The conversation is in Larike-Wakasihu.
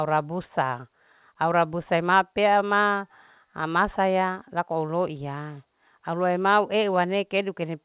rabusa au rabusa ema pea ma amasaya lako loiya au loi mau eu sekedu